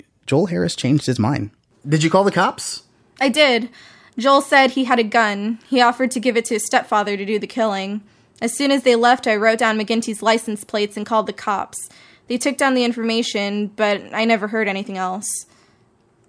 Joel Harris changed his mind. Did you call the cops? I did. Joel said he had a gun. He offered to give it to his stepfather to do the killing. As soon as they left, I wrote down McGinty's license plates and called the cops. They took down the information, but I never heard anything else.